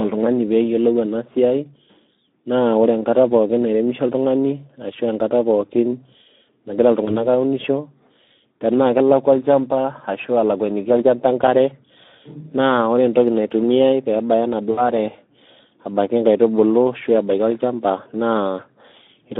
oltung'ani peeyolou ena siai naa ore enkata poookin nairemisho oltung'ani ashu enkata pookin nagira iltung'anak aunisho, tenaa kelakua olchamba ashu alakuaniki olchamba enkare naa kore entoki naitumiai peebaya enaduo are abaiki nkaitubulu ashu ebaiki olchamba naa